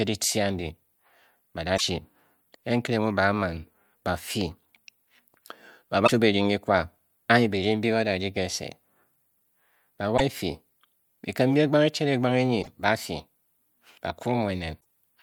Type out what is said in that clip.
ditce andi, ba da cbi ke nkere mu baaman ba fyi ba tyu birdying kikwa anyi birding mbi ba da rdyi ke se, ba wa e fyi bukum mbi egba e chad egbang enyi baa fyi ba koo omu enen